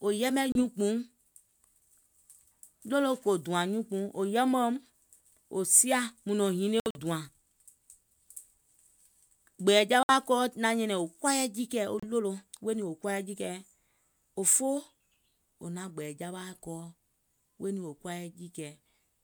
wò yɛmɛ̀ nyuùŋ kpùuŋ. Ɗòlo gò dùàŋ nyuùnkpùuŋ, wò yɛmɛ̀ùm wò sià, mùŋ nɔ̀ŋ hinie wo dùàŋ. Gbɛ̀ɛ̀ jawaa kɔɔ naŋ nyɛ̀nɛ̀ŋ wò kuwa yɛi jiikɛ̀ɛ, wo ɗòlo, weè niŋ wò kuwa yɛi jiikɛ̀ɛ, òfoo wò naŋ gbɛ̀ɛ̀ jawaà kɔɔ, weè niŋ wò kuwa yɛi jiikɛ̀ɛ.